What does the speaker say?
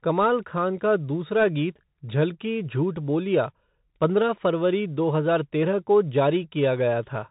कमाल खान का दूसरा गीत झलकी, झूठ बोलिया पंद्रह फरवरी दो हजार तेरह को जारी किया गया था।